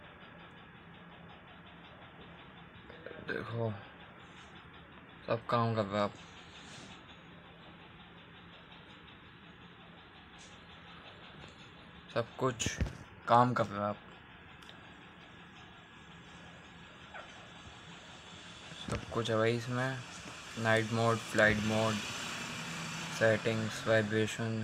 देखो सब काम कर रहे आप सब कुछ काम कर रहे आप कुछ है भाई इसमें night mode flight mode settings vibration